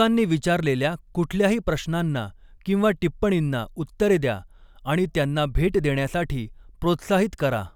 विचारलेल्या कुठल्याही प्रश्नांना किंवा टिप्पणींना उत्तरे द्या आणि त्यांना भेट देण्यासाठी प्रोत्साहित करा.